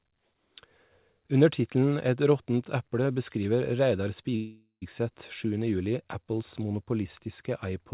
Under tittelen "Et råttent eple" beskriver Reidar Spigseth 7. juli Apples monopolistiske iPod-